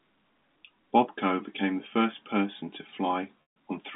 Bobko became the first person to fly on three